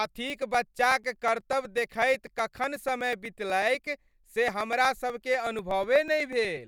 हाथीक बच्चाक करतब देखैत कखन समय बितलैक से हमरासभकेँ अनुभवे नहि भेल।